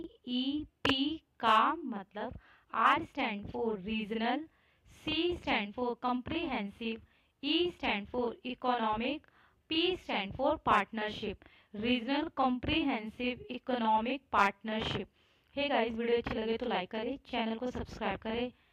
ई P का मतलब R stand for regional C stand for comprehensive E stand for economic P stand for partnership regional comprehensive economic partnership hey guys video अच्छे लगे तो like करें channel को subscribe करें